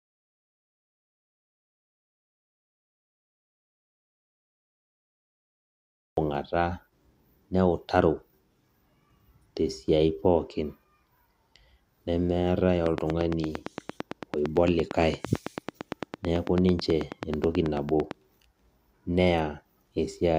olarabal mibungata neutaro tesiai pookin nemeeta oltungani oiba olikae neaku ninche enitoki nabo neya esiai